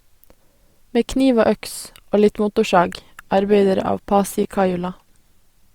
«Med kniv og øks... og litt motorsag», arbeider av Pasi Kajula.